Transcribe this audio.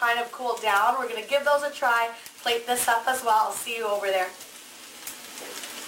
kind of cooled down, we're going to give those a try. Plate this up as well. I'll see you over there.